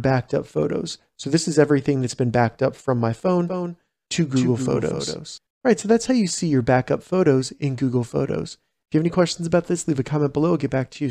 backed up photos. So this is everything that's been backed up from my phone to Google Photos. All right, so that's how you see your backup photos in Google Photos. If you have any questions about this, leave a comment below. I'll get back to you